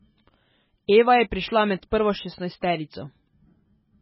Eva je prišla med prvo šestnajsterico.